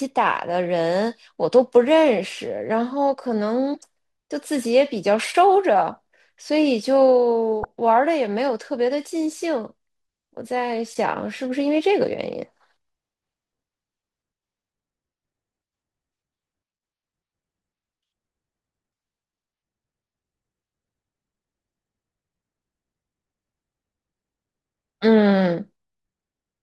打的人我都不认识，然后可能就自己也比较收着。所以就玩的也没有特别的尽兴。我在想，是不是因为这个原因？嗯，